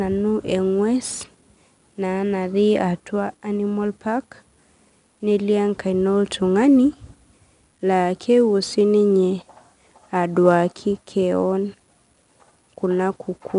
nanu engwes natii atua national park nelio enkaina oltungani na keewuo sinye aduaki keon kuna kukunik